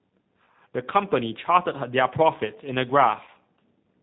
the company charted their profits in a graph